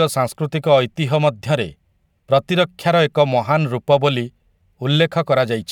ସାଂସ୍କୃତିକ ଐତିହ୍ୟ ମଧ୍ୟରେ ପ୍ରତିରକ୍ଷାର ଏକ ମହାନ ରୂପ ବୋଲି ଉଲ୍ଲେଖ କରାଯାଇଛି